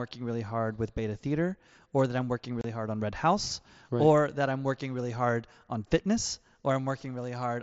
working really hard with Beta Theater, or that I'm working really hard on Red House, right. or that I'm working really hard on fitness, or I'm working really hard